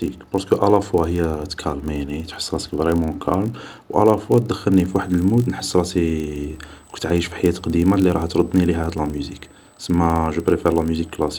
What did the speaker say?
بارسكو الافوا هي تكالميني ، تحس راسك فريمون كالم و الافوا دخلني فواحد المود نحس راسي كنت عايش حياة قديمة اللي راها تردني ليها هاد لاموزيك ، سما جو بريفار لا موزيك كلاسيك